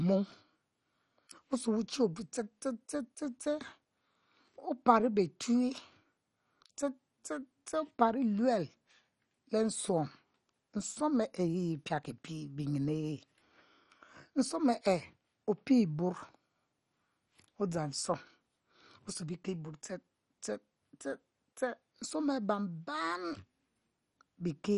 osue wuchi obue ste ste ste opari betue ste ste ste opari luel le nsuom nsuom ere yi epia ki pie binyin le e;nsuom e opie e;bor odzang nsuom osue beke nsuom